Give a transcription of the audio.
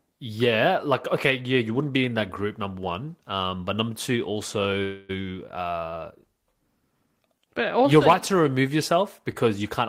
Yeah, like okay, yeah, you wouldn't be in that group number one, um, but number two also. Uh, but also, you're right to remove yourself because you can't